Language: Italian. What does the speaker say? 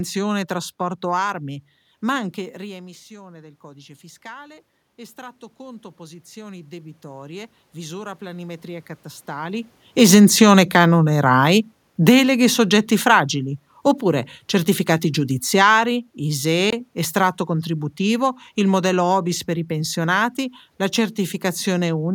detenzione e trasporto armi, ma anche riemissione del codice fiscale, estratto conto posizioni debitorie, visura planimetrie catastali, esenzione canone RAI, deleghe soggetti fragili, oppure certificati giudiziari, ISEE, estratto contributivo, il modello OBIS per i pensionati, la certificazione unica,